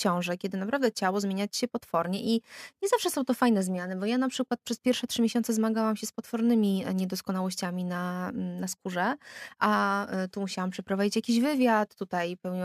ciąży, kiedy naprawdę ciało zmienia się potwornie i nie zawsze są to fajne zmiany, bo ja na przykład przez pierwsze trzy miesiące zmagałam się z potwornymi e, niedoskonałościami na, na skórze, a e, tu musiałam przeprowadzić jakiś wywiad, tutaj pełniłam